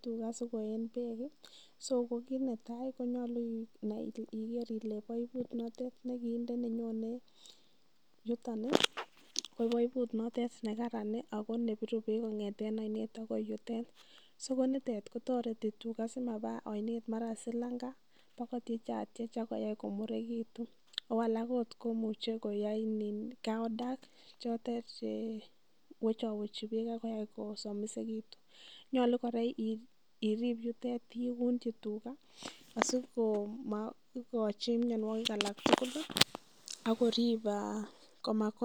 tuga sikoeen beek. So ko kiit netai konyolu igere ile baibut notet ne kiinde nenyone yuton ko baibut notet nekaran ago nebiru beek kong'eten oinet agoi yutet. So ko nitet ko toreti tuga simaba oinet mara silanga bakotyechatyech ak koyai komuregitun. Ago alak ot komuche koyai cow dung che wechowechi beek ak koyai kosomisegitun. Nyolu kora irib yutet iunchi tuga asi komaigochi mianwogik alak tugul ak korib koma